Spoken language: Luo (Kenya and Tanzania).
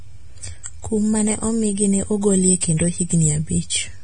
Kum ma ne omigi ne ogolye kendo higni abich